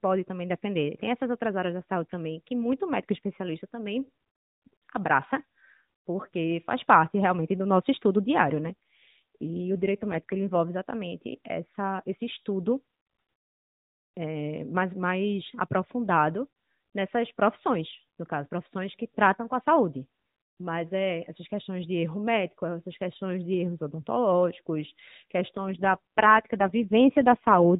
pode também defender. Tem essas outras áreas da saúde também que muito médico especialista também abraça porque faz parte realmente do nosso estudo diário, né? E o direito médico ele envolve exatamente essa, esse estudo é, mais, mais aprofundado nessas profissões, no caso, profissões que tratam com a saúde. Mas é essas questões de erro médico, essas questões de erros odontológicos, questões da prática, da vivência da saúde,